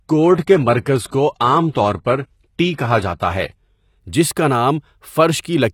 court کے مرکز کو عام طور پر 'ٹی' کہا جاتا ہے، جس کا نام فرش کی